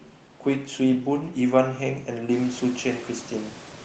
Kuik Swee Boon Ivan Heng and Lim Suchen Christine